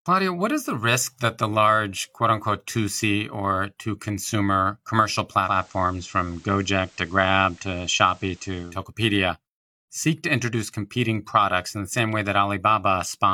Claudia, what is the risk that the large quote unquote 2C or to consumer commercial platforms from Gojek to Grab to Shopee to Tokopedia seek to introduce competing products in the same way that Alibaba spawned